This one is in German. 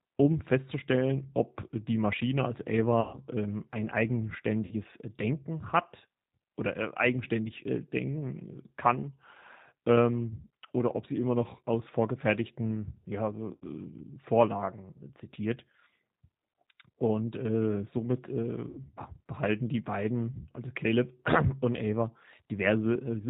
um festzustellen, ob die Maschine, also Ava, ähm, ein eigenständiges äh, Denken hat oder äh, eigenständig äh, denken äh, kann ähm, oder ob sie immer noch aus vorgefertigten ja, äh, Vorlagen äh, zitiert. Und somit ja, behalten die beiden, also Caleb und Ava, diverse